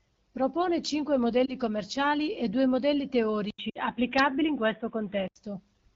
Propone cinque modelli commerciali e due modelli teorici applicabili in questo contesto.